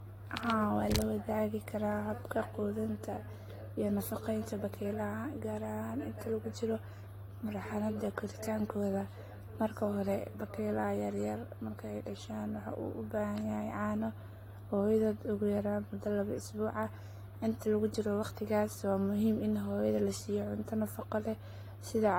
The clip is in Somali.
Haa waan la wadaagi karaa habka quudinta iyo nafaqeynta bakaylaha gaar ahaan inta lagu jiro marxaladda koritaankooda. Marka hore bakaylaha yar yar marka ay dhashaan waxay u baahan yihiin caano hooyadood ugu yaraan muddo laba isbuuc ah. Inta lagu jiro waqtigaas waa muhiim in hooyada la siiyo cunto nafaqo leh sida